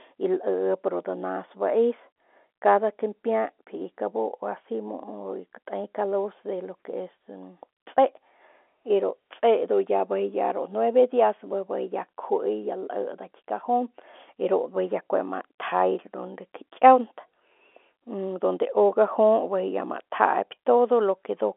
y liip ru danas baes cada kampayp asi mu te kalus lo que es tse y ru tse ndu ya bijiy ya ru nueve dias bijiy ya kjuiy lii nda ki kajun y ru y bijiy ya kue ma tjay biu kakiaunt donde u gaju bijiy ya ma tjaap todo lo que nduk